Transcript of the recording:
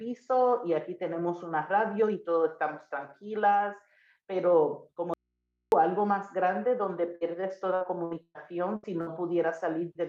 piso y aquí tenemos una radio y todos estamos tranquilas, pero como algo más grande donde pierdes toda comunicación si no pudieras salir del